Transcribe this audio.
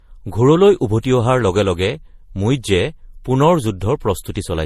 ঘোৰলৈ উভতি অহাৰ লগে লগে মুইজ্জে পুনৰ যুদ্ধৰ প্ৰস্তুতি